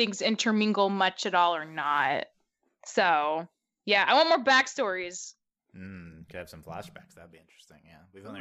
things intermingle much at all or not. So yeah, I want more backstories. Mm, could have some flashbacks. That'd be interesting. Yeah, we've only